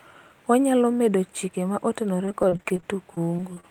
wanyalo medo chike ma otenore kod keto kungo